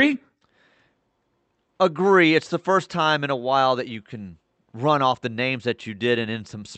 Agree. It's the first time in a while that you can run off the names that you did and in some